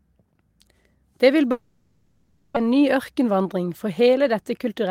Det vil en ny ørkenvandring for hele dette kulturelle